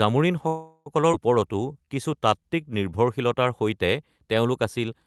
জামোৰিনসকলৰ ওপৰতো কিছু তাত্ত্বিক নিৰ্ভৰশীলতাৰ সৈতে তেওঁলোক আছিল